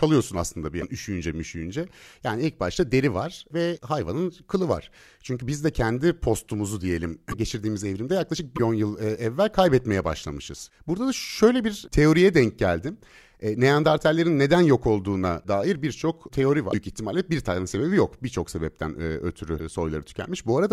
çalıyorsun aslında bir üşüyünce müşüyünce. Yani ilk başta deri var ve hayvanın kılı var. Çünkü biz de kendi postumuzu diyelim geçirdiğimiz evrimde yaklaşık milyon yıl e, evvel kaybetmeye başlamışız. Burada da şöyle bir teoriye denk geldim e, Neandertallerin neden yok olduğuna dair birçok teori büyük ihtimalle bir tane sebebi yok. Birçok sebepten e, ötürü e, soyları tükenmiş. Bu arada